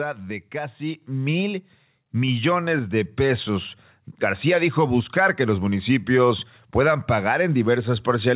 de casi mil millones de pesos García dijo buscar que los municipios puedan pagar en diversas